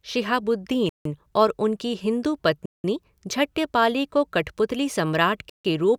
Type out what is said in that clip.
शिहाबुद्दीन और उनकी हिंदू पत्नी झट्यपाली को कठपुतली सम्राट के रूप